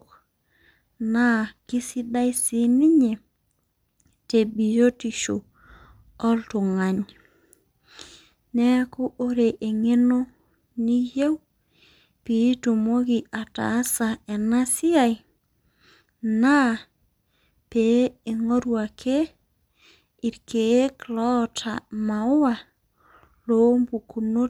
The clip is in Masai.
na kesidai ninye teniotisho oltungani neaku ore emgeno niyieu pitumoki ataasa enasua na peingoru ake irkiek oota maua lompukinot